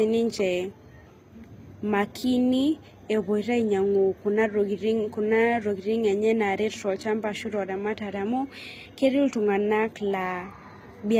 ninche makini epoito ainyang'u kuna tokitin enye naret ninche tolchamba ashu teramatare amu ketii iltung'ana laa